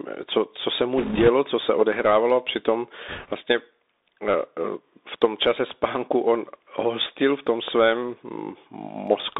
co, co se mu dělo, co se odehrávalo, přitom vlastně Eh, v tom čase spánku on hostil v tom svém hm, mozkovém